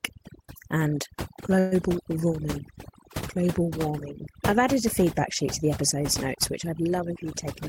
and global warming. Global warming. I've added a feedback sheet to the episode's notes, which I'd love if you would take a